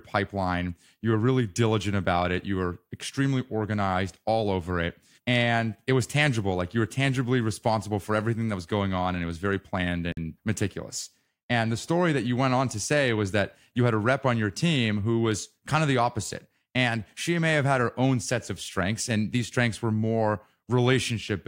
pipeline. You were really diligent about it. You were extremely organized all over it. And it was tangible. Like you were tangibly responsible for everything that was going on, and it was very planned and meticulous. And the story that you went on to say was that you had a rep on your team who was kind of the opposite and she may have had her own sets of strengths, and these strengths were more relationship